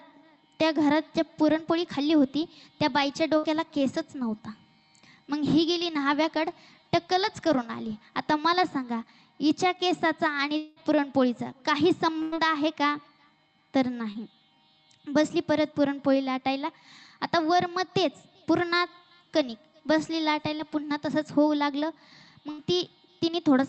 त्या घरात ज्या पुरणपोळी खाल्ली होती त्या बाईच्या डोक्याला केसच नव्हता मग ही गेली न्हाव्याकड टक्कलच करून आली आता मला सांगा हिच्या केसाचा आणि पुरणपोळीचा काही संबंध आहे का तर नाही बसली परत पुरणपोळी लाटायला आता वर मग तेच पुरणात कणिक बसली लाटायला पुन्हा तसंच होऊ लागलं मग ती तिने थोडासा